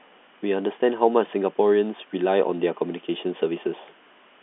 we understand how much Singaporeans rely on their communications services